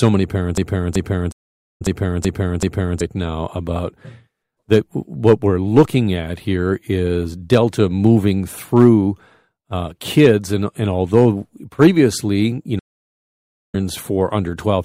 so many parents right now about that what we're looking at here is Delta moving through uh, kids, and and although previously you concerns for under twelve